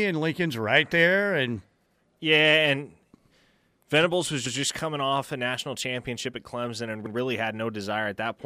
and Lincoln's right there, and yeah, and Venables was just coming off a national championship at Clemson and really had no desire at that